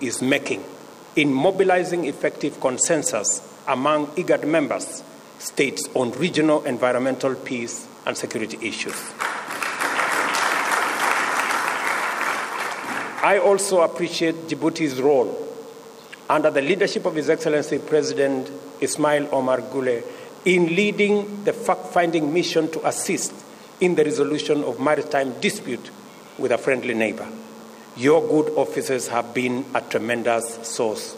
is making in mobilizing effective consensus among IGAD members, states on regional environmental peace and security issues. I also appreciate Djibouti's role under the leadership of His Excellency President Ismail Omar Guelleh in leading the fact-finding mission to assist in the resolution of maritime dispute with a friendly neighbor. Your good offices have been a tremendous source